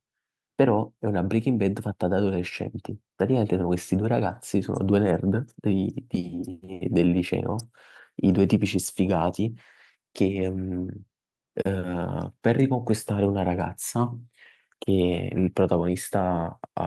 però è una Breaking Bad fatta da adolescenti. Praticamente sono questi due ragazzi, sono due nerd dei- di- del liceo, i due tipici sfigati che mm, eh, per riconquistare una ragazza che il protagonista